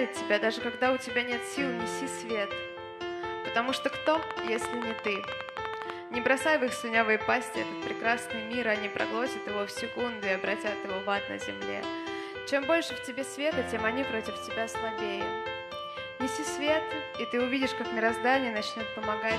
тебя, даже когда у тебя нет сил, неси свет. — Потому что кто, если не ты? Не бросай в их слюнявые пасти этот прекрасный мир, они проглотят его в секунду и обратят его в ад на земле. Чем больше в тебе света, тем они против тебя слабее. Неси свет, и ты увидишь, как мироздание начнет помогать